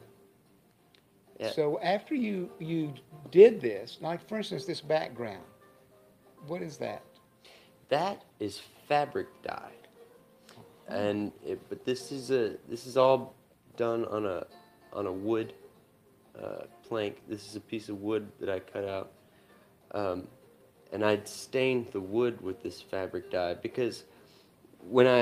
Yeah. So after you you did this, like for instance, this background, what is that? That is fabric dye, uh-huh. and it, but this is a this is all done on a on a wood uh, plank. This is a piece of wood that I cut out. Um, and I'd stained the wood with this fabric dye because when I